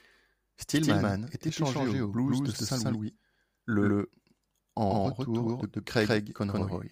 Stillman est échangé aux Blues de Saint-Louis le en retour de Craig Conroy.